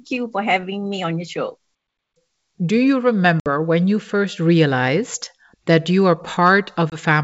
you for having me on your show. Do you remember when you first realized that you are part of a family